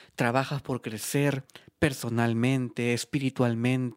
trabajas por crecer personalmente, espiritualmente,